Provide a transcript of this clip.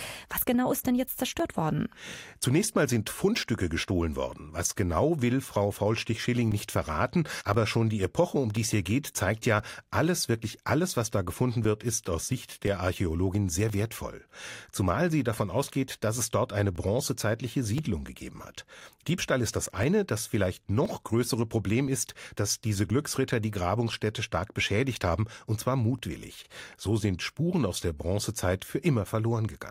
Was genau ist denn jetzt zerstört worden? Zunächst mal sind Fund Goldstücke gestohlen worden. Was genau will Frau Faulstich-Schilling nicht verraten, aber schon die Epoche, um die es hier geht, zeigt ja, alles, wirklich alles, was da gefunden wird, ist aus Sicht der Archäologin sehr wertvoll. Zumal sie davon ausgeht, dass es dort eine bronzezeitliche Siedlung gegeben hat. Diebstahl ist das eine, das vielleicht noch größere Problem ist, dass diese Glücksritter die Grabungsstätte stark beschädigt haben, und zwar mutwillig. So sind Spuren aus der Bronzezeit für immer verloren gegangen.